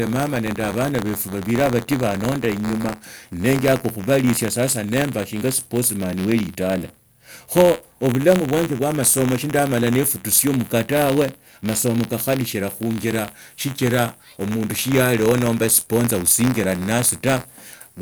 mama nande abana befu babili batii baanonda inyuma nenjiaka khubalishia sasa nimba shinga spokesman we litaala kho obulamu bwanje bwa amasomo shindamala niifutushia mka tawe masomo kakhalushila khuunjita sichira omundu shialoha nomba sponsor wa osinjila nasi ta